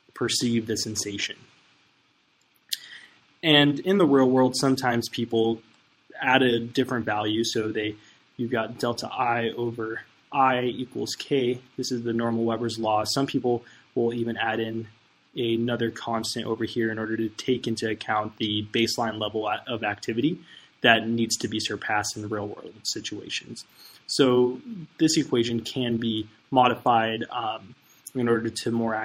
perceive the sensation. And in the real world, sometimes people add a different value. So they you've got delta I over I equals K. This is the normal Weber's law. Some people will even add in another constant over here in order to take into account the baseline level of activity that needs to be surpassed in real world situations. So this equation can be modified um, in order to more